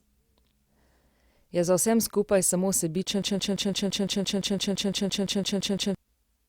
Je za vsem skupaj samo sebičen